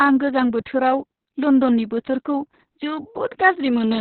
आं गोजां बोथोराव लन्दननि बोथोरखौ जोबोद गाज्रि मोनो।